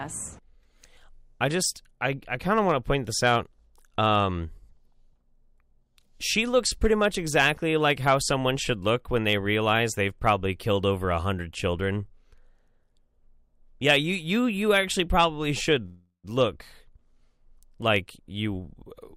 us. I just, I, I kind of want to point this out. Um, she looks pretty much exactly like how someone should look when they realize they've probably killed over a hundred children. Yeah, you you you actually probably should look like you uh,